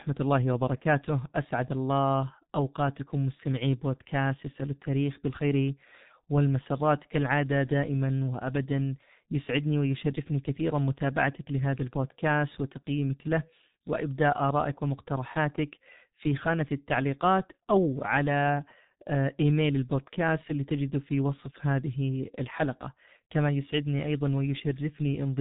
الله وبركاته، أسعد الله أوقاتكم مستمعي بودكاست يسأل التاريخ بالخير والمسرات كالعادة دائما وأبدا يسعدني ويشرفني كثيرا متابعتك لهذا البودكاست وتقييمك له وإبداء آرائك ومقترحاتك في خانة التعليقات أو على آه، ايميل البودكاست اللي تجده في وصف هذه الحلقه كما يسعدني ايضا ويشرفني